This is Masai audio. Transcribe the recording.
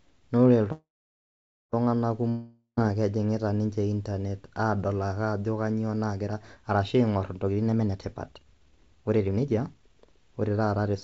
naa ore itung'anak kumok naa kejing'ita ninche internet aing'orr intokitiin nemenetipat, ore etiu neija naa ore taata te